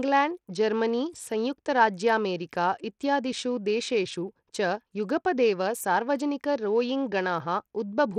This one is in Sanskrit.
इङ्ग्लण्ड्, जर्मनी, संयुक्तराज्यामेरिका इत्यादिषु देशेषु च युगपदेव सार्वजनिक रोइङ्ग गणाः उद्बभूवुः।